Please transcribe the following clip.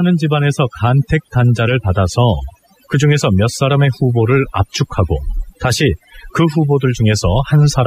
하는 집안에서 간택 단자를 받아서 그 중에서 몇 사람의 후보를 압축하고 다시 그 후보들 중에서 한